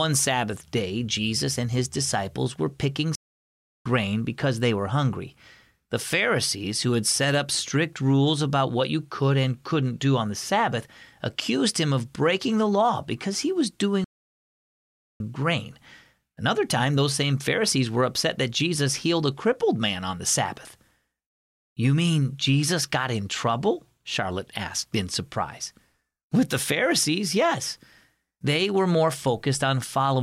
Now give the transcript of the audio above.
One Sabbath day, Jesus and his disciples were picking grain because they were hungry. The Pharisees, who had set up strict rules about what you could and couldn't do on the Sabbath, accused him of breaking the law because he was doing grain. Another time, those same Pharisees were upset that Jesus healed a crippled man on the Sabbath. You mean Jesus got in trouble? Charlotte asked in surprise. With the Pharisees, yes. They were more focused on following